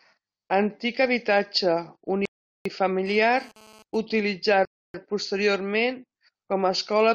Antic habitatge unifamiliar utilitzat posteriorment com escola